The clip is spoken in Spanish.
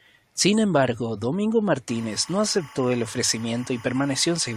Sin embargo, Domingo Martínez no aceptó el ofrecimiento y permaneció en